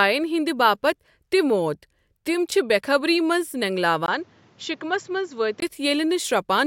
ہِنٛدِ باپَتھ تہِ موت تِم چھِ بٮ۪خبری منٛز نٮ۪نٛگلاوان شِکمَس منٛز وٲتِتھ ییٚلہٕ نہٕ شرٛپان